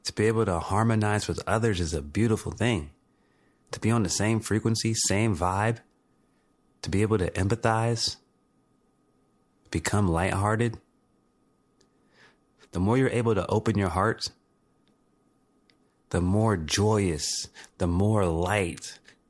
To be able to harmonize with others is a beautiful thing. To be on the same frequency, same vibe, to be able to empathize, become lighthearted. The more you're able to open your heart, the more joyous, the more light,